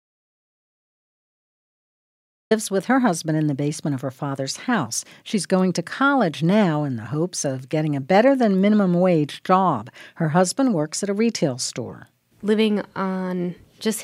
lives with her husband in the basement of her father's house. She's going to college now in the hopes of getting a better than minimum wage job. Her husband works at a retail store. Living on just